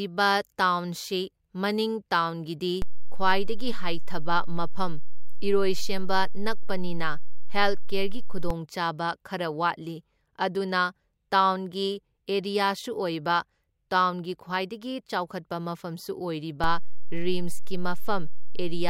ꯇꯥꯎꯟꯁꯤ ꯃꯅꯤꯡ ꯇꯥꯎꯟꯒꯤꯗꯤ ꯈ꯭ꯋꯥꯏꯗꯒꯤ ꯍꯥꯏꯊꯕ ꯃꯐꯝ ꯏꯔꯣꯏꯁꯦꯝꯕ ꯅꯛꯄꯅꯤꯅ ꯍꯦꯜꯀꯦꯔꯒꯤ ꯈꯨꯗꯣꯡꯆꯥꯕ ꯈꯔ ꯋꯥꯠꯂꯤ, ꯑꯗꯨꯅ ꯇꯥꯎꯟꯒꯤ ꯑꯦꯔꯤꯌꯥꯁꯨ ꯑꯣꯏꯕ ꯇꯥꯎꯟꯒꯤ ꯈ꯭ꯋꯥꯏꯗꯒꯤ ꯆꯥꯎꯈꯠꯄ ꯃꯐꯝꯁꯨ ꯑꯣꯏꯔꯤꯕ ꯔꯤꯝꯁꯀꯤ ꯃꯐꯝ ꯑꯦꯔꯤꯌꯥꯗ